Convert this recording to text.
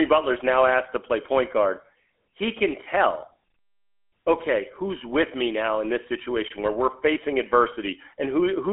Butler's now asked to play point guard. He can tell, okay, who's with me now in this situation where we're facing adversity and who, who's